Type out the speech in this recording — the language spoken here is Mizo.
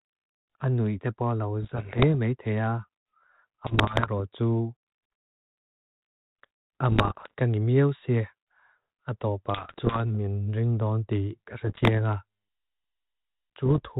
anui te boi lu zale meithe ya, ama e ro chu, ama gany meo siye. Ado ba chuan men rin don di ge shi chie ya, chu tu